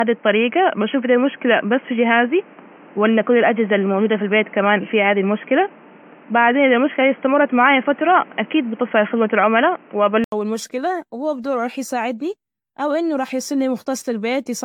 هذى الطريجة، بشوف إذا المشكلة بس في جهازي ولا كل الأجهزة الموجودة في البيت كمان في هذى المشكلة، بعدين إذا المشكلة هي استمرت معايا فترة، أكيد بتصل على خدمة العملاء وأبلغوا المشكلة، وهو بدوره راح يساعدني، أو إنه راح يوصلني مختص البيت